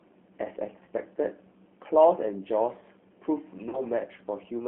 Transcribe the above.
as expected claws and jaws proved no match for human